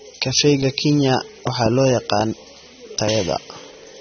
Kafeega Keenya waxaa loo yaqaan tayada.